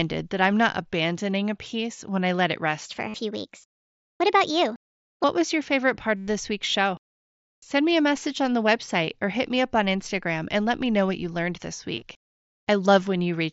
that I'm not abandoning a piece when I let it rest for a few weeks. What about you? What was your favorite part this week's show? Send me a message on the website or hit me up on Instagram and let me know what you learned this week. I love when you reach